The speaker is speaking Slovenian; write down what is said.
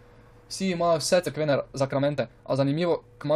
Vsi imajo vse cerkvene zakramente, a, zanimivo, k